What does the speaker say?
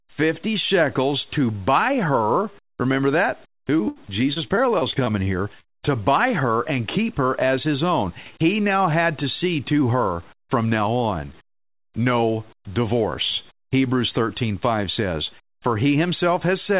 50 shekels to buy her. Remember that? Who? Jesus parallels coming here to buy her and keep her as his own. He now had to see to her from now on. No divorce. Hebrews 13:5 says, "For he himself has